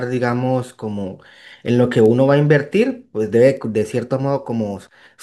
digamos, como en lo que uno va a invertir, pues debe cu- de cierto modo como